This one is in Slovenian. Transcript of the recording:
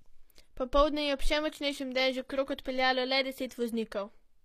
Popoldne je ob še močnejšem dežju krog odpeljalo le deset voznikov.